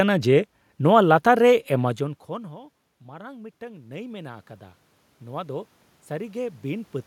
ᱟᱠᱟᱱᱟ ᱡᱮ ᱱᱚᱣᱟ ᱞᱟᱛᱟᱨ ᱨᱮ ᱟᱢᱟᱡᱚᱱ ᱠᱷᱚᱱ ᱦᱚᱸ ᱢᱟᱨᱟᱝ ᱢᱤᱫᱴᱟᱝ ᱱᱟᱹᱭ ᱢᱮᱱᱟᱜ ᱟᱠᱟᱫᱟ ᱾ ᱱᱚᱣᱟ ᱫᱚ ᱥᱟᱹᱨᱤᱜᱮ ᱵᱤᱱᱼᱯᱟᱹᱛᱭᱟᱹᱣ